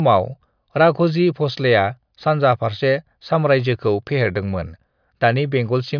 समाव, राघोजी भोसलेया सानजा फारसे साम्रायजोखौ फेहेरदोंमोन, दानि बेंगलसिम